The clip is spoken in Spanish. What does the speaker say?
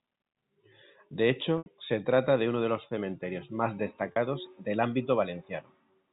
De hecho, se trata de uno de los cementerios más destacados del ámbito valenciano.